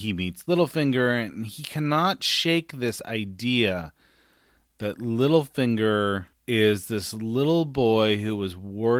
he meets Littlefinger, and he cannot shake this idea that Littlefinger is this little boy who was warded